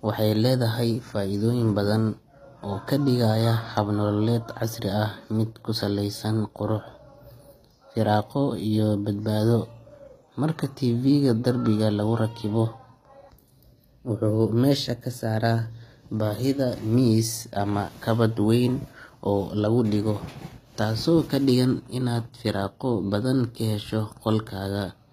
waxay leedahay faa’iidooyin badan oo ka dhigaya hab nololeed casri ah mid ku saleysan qurux, firaaqo iyo badbaado. Marka TV-ga derbiga lagu rakibo, wuxuu meesha ka saaraa baahida miis ama kabadh weyn oo lagu dhigo, taasoo ka dhigan inaad firaaqo badan ka hesho qolkaaga.